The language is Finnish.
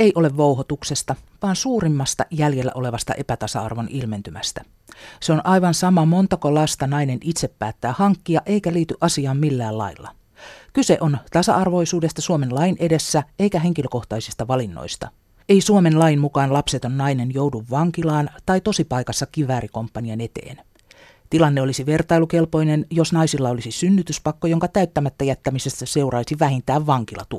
ei ole vouhotuksesta, vaan suurimmasta jäljellä olevasta epätasa-arvon ilmentymästä. Se on aivan sama montako lasta nainen itse päättää hankkia eikä liity asiaan millään lailla. Kyse on tasa-arvoisuudesta Suomen lain edessä eikä henkilökohtaisista valinnoista. Ei Suomen lain mukaan lapseton nainen joudu vankilaan tai tosipaikassa kiväärikompanian eteen. Tilanne olisi vertailukelpoinen, jos naisilla olisi synnytyspakko, jonka täyttämättä jättämisestä seuraisi vähintään vankilatuomio.